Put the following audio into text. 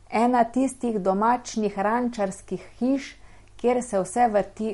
Ena tistih domačnih rančarskih hiš, kjer se vse vrti